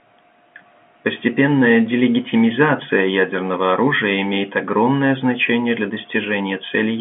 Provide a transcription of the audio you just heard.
Постепенная «делегитимизация» ядерного оружия имеет огромное значение для достижения цели